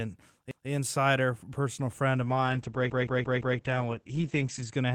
insider, personal friend of mine, to break down what he thinks is gonna happen